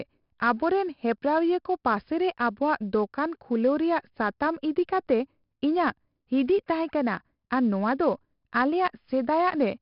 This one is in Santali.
ᱟᱵᱚᱨᱮᱱ ᱦᱮᱯᱨᱟᱣᱤᱭᱟᱹ ᱠᱚ ᱯᱟᱥᱮᱨᱮ ᱟᱵᱚᱣᱟᱜ ᱫᱳᱠᱟᱱ ᱠᱷᱩᱞᱟᱹᱣ ᱨᱮᱭᱟᱜ ᱥᱟᱛᱟᱢ ᱤᱫᱤ ᱠᱟᱛᱮ ᱤᱧᱟᱹᱜ ᱦᱤᱫᱤᱡ ᱛᱟᱦᱮᱸ ᱠᱟᱱᱟ ᱟᱨ ᱱᱚᱶᱟ ᱫᱚ ᱟᱞᱮᱭᱟᱜ ᱥᱮᱫᱟᱭᱟᱜ ᱨᱮ